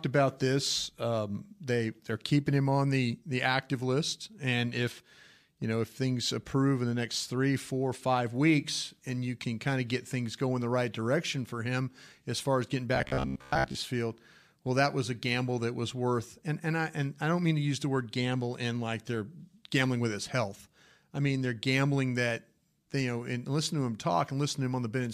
about this. Um, they they're keeping him on the the active list, and if you know if things approve in the next three, four, five weeks, and you can kind of get things going the right direction for him as far as getting back on the practice field well, that was a gamble that was worth. And and I and I don't mean to use the word gamble in like they're gambling with his health. I mean they're gambling that they, you know. And listen to him talk and listen to him on the Ben and